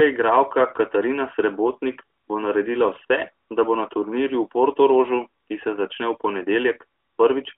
igralka Katarina Srebotnik bo naredila vse, da bo na turnirju v Portorožu, ki se začne v ponedeljek, prvič